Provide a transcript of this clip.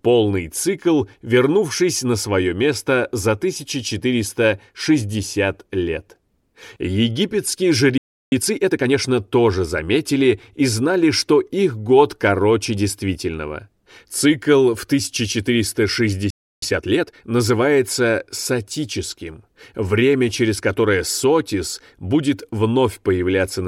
полный цикл, вернувшись на свое место за 1460 лет. Египетские жрецы это, конечно, тоже заметили и знали, что их год короче действительного. Цикл в 1460 лет называется сатическим. время, через которое Сотис будет вновь появляться на